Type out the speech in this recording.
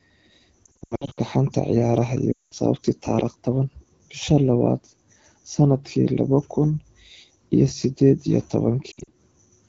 Wararka xanta ciyaaraha Yurub Sabti tarikh tobnaan bisha lawaad sanadki lawo kuun iyo sidded iyo tobaanki